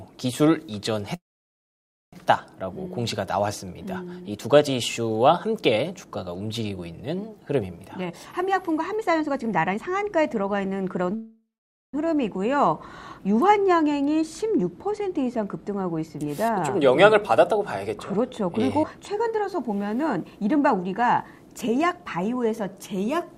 기술 이전했다라고 음. 공시가 나왔습니다. 음. 이두 가지 이슈와 함께 주가가 움직이고 있는 흐름입니다. 네, 한미약품과 한미사이언스가 지금 나란히 상한가에 들어가 있는 그런 흐름이고요. 유한양행이 16% 이상 급등하고 있습니다. 좀 영향을 네. 받았다고 봐야겠죠. 그렇죠. 예. 그리고 예. 최근 들어서 보면은 이른바 우리가 제약 바이오에서 제약주로 많이